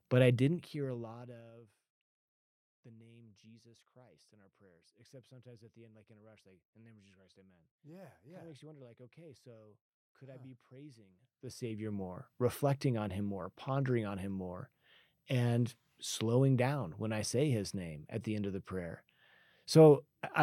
But I didn't hear a lot of the name Jesus Christ in our prayers, except sometimes at the end, like in a rush, like in the name of Jesus Christ, Amen. Yeah, yeah. Kind of makes you wonder, like, okay, so could huh. I be praising the Savior more, reflecting on Him more, pondering on Him more, and slowing down when I say his name at the end of the prayer. So, I,